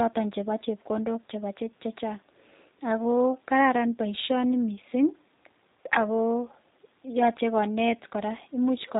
choton chebo chepkondok chechang ako kararan baishoni mising ako yache konet bik